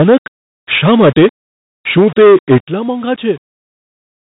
ભયાનક? શા માટે? શું તે એટલા મોંઘા છે?